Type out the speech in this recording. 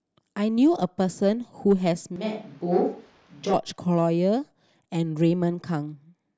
I knew a person who has met both George Collyer and Raymond Kang